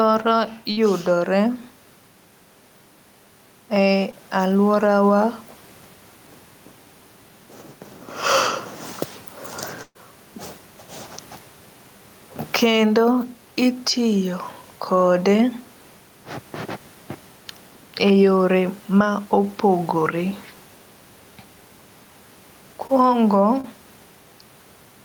thoro yudore e aluora wa kendo itiyo kode e yore ma opogore. Mokuongo